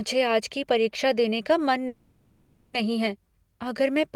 मुझे आज की परीक्षा देने का मन नहीं है। अगर मैं